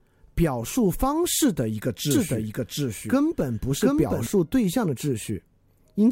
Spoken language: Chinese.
表述方式的一个秩序，根本不是表述对象的秩序。因